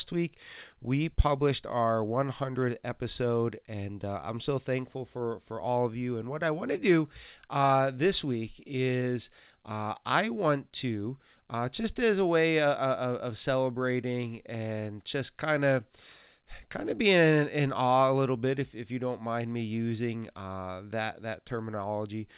week we published our 100th episode, and uh, I'm so thankful for for all of you. And what I want to do uh, this week is uh, I want to uh, just as a way of, uh, uh, of celebrating and just kind of kind of being in, in, awe a little bit, if, if you don't mind me using uh, that that terminology.